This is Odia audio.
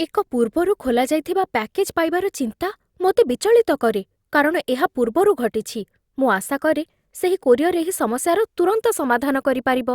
ଏକ ପୂର୍ବରୁ ଖୋଲାଯାଇଥିବା ପ୍ୟାକେଜ୍ ପାଇବାର ଚିନ୍ତା ମୋତେ ବିଚଳିତ କରେ କାରଣ ଏହା ପୂର୍ବରୁ ଘଟିଛି, ମୁଁ ଆଶା କରେ ସେହି କୋରିଅର୍ ଏହି ସମସ୍ୟାର ତୁରନ୍ତ ସମାଧାନ କରିପାରିବ